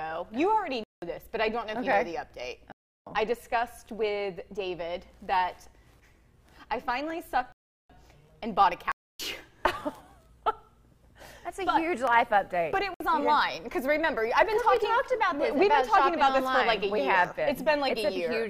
ago. You already this, but I don't know if Okay. you know the update. I discussed with David that I finally sucked and bought a couch. That's a huge life update. But it was online because remember, I've been we talking. talked about this, We've about been talking about this for like a We year. have been. It's been like It's a a year. huge